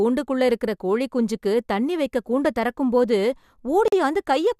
கூண்டுக்குள்ள இருக்குற கோழி குஞ்சுக்கு தண்ணி வைக்க கூண்ட தொறக்கும் போது ஓடியாந்து கையை